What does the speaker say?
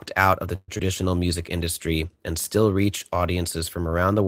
out of the traditional music industry and still reach audiences from around the